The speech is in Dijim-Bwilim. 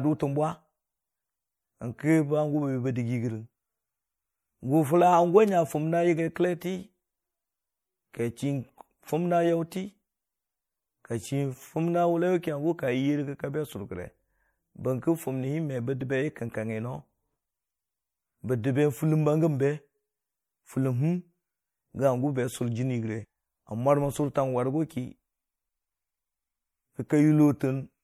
dʊtən bwa nyənkə hangʊ ba dəggi gərəng, gʊ fʊla hangʊ a nya yaggi fʊnna yagi kəlleti ka chii funna yaʊti, ka chii fʊna wʊlai yʊ ki ka yiyerə kə hangʊ ka be sʊr gəre bərki funi me bə dəb bə yə kəng- kanggi no, bə dəbe fʊlləm ba gəm be, fulləm həm gə hangʊ be sʊr jɨnii rəge. a mwarmən sʊrtang wʊrigʊ ki, kə ka yʊllotən